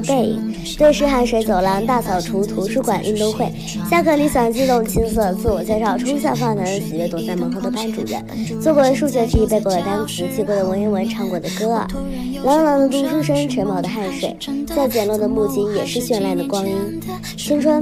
背影，对视汗水，走廊大扫除，图书馆运动会，下课铃响激动青涩，自我介绍冲向发廊的喜悦，躲在门后的班主任，做过的数学题，背过的单词，记过的文言文，唱过的歌儿，朗朗的读书声，晨跑的汗水，再简陋的木琴也是绚烂的光阴，青春